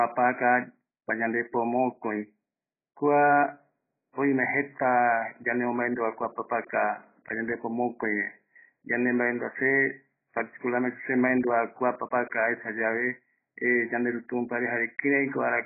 papaka Pañandepo Mokoi, kua oime jeta yande momaendua kua papaka payandepo mokoi re, yande maendua, se particular mente semaendua kua papaka aesa yave, yanderu tumpare jaren kïräiko